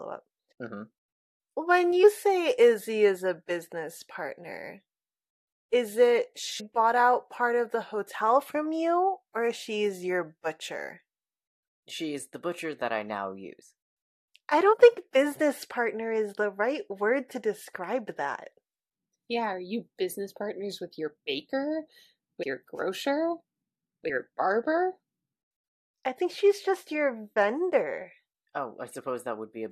up. Mm-hmm. When you say Izzy is a business partner, is it she bought out part of the hotel from you or she's your butcher? She's the butcher that I now use. I don't think business partner is the right word to describe that. Yeah, are you business partners with your baker, with your grocer, with your barber? I think she's just your vendor. Oh, I suppose that would be a